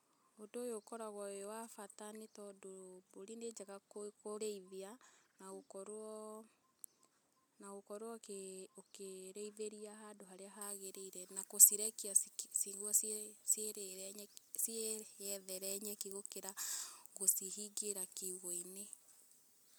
Ũndũ ũyũ ũkoragwo wĩ wa bata nĩtondũ, mbũri nĩnjega kũrĩithia, na gũkorwo, na gũkorwo ũkĩ ũkĩrĩithĩria handũ harĩa hagĩrĩire, na gũcirekia nĩguo ciĩ ciĩrĩre ciĩyethere nyeki gũkĩra gũcingĩra kiugũinĩ.